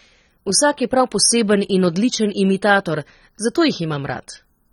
Vsak je prav poseben in odličen imitator, zato jih imam rad.